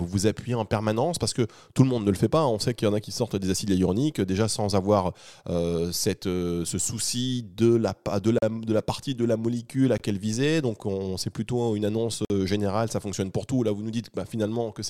vous vous appuyez en permanence Parce que tout le monde ne le fait pas. On sait qu'il y en a qui sortent des acides hyaluroniques déjà sans avoir cette, ce souci de la, de, la, de la partie de la molécule à quelle viser. Donc on, c'est plutôt une annonce générale, ça fonctionne pour tout. Là, vous nous dites bah, finalement que c'est